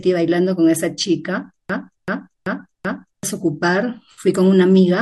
ti bailando con esa chica, desocupar, fui con una amiga